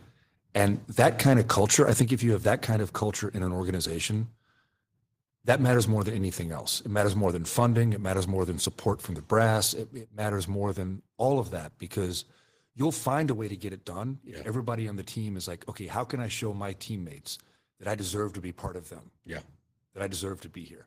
And that kind of culture, I think if you have that kind of culture in an organization, that matters more than anything else. It matters more than funding. It matters more than support from the brass. It, it matters more than all of that because you'll find a way to get it done. Yeah. Everybody on the team is like, okay, how can I show my teammates that I deserve to be part of them? Yeah that I deserve to be here.